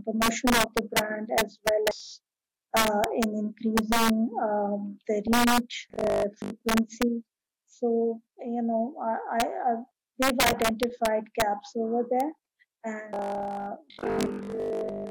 promotion of the brand as well as uh, in increasing um, the reach, the frequency. So, you know, I, I, I we've identified gaps over there and uh,